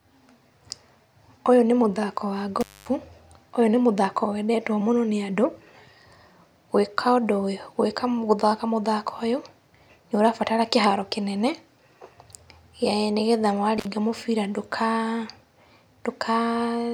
Ũyũ nĩ mũthako wa ũyũ nĩ mũthako wendetũo mũno nĩ andũ. Gwĩka ũndũ ũyũ, gũthaka mũthako ũyũ, nĩ ũrabatara kĩharo kĩnene nĩgetha waringa mũbira ndũkagurarie